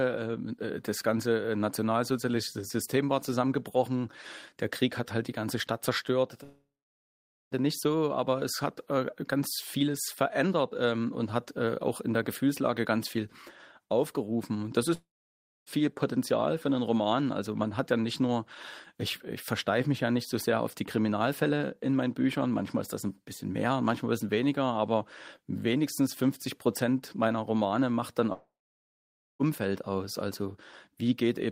Äh, äh, das ganze äh, nationalsozialistische System war zusammengebrochen. Der Krieg hat halt die ganze Stadt zerstört. nicht so, aber es hat ganz vieles verändert ähm, und hat auch in der Gefühlslage ganz viel verändert aufgerufen. Und Das ist viel Potenzial für einen Roman. Also man hat ja nicht nur, ich, ich versteife mich ja nicht so sehr auf die Kriminalfälle in meinen Büchern. Manchmal ist das ein bisschen mehr, manchmal ein bisschen weniger, aber wenigstens 50 Prozent meiner Romane macht dann Umfeld aus. Also wie geht eben